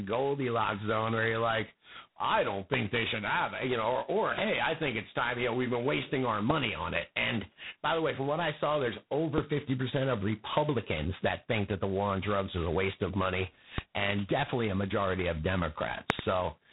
goldilocks zone where you're like i don't think they should have it you know or, or hey i think it's time you know we've been wasting our money on it and by the way from what i saw there's over 50% of republicans that think that the war on drugs is a waste of money and definitely a majority of democrats so